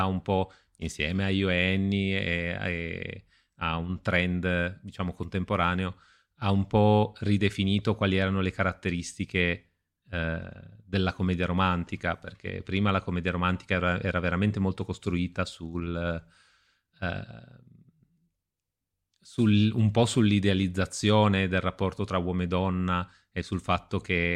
un po' insieme a Io e Annie e, e a un trend diciamo contemporaneo ha un po' ridefinito quali erano le caratteristiche eh, della commedia romantica perché prima la commedia romantica era, era veramente molto costruita sul, eh, sul, un po' sull'idealizzazione del rapporto tra uomo e donna e sul fatto che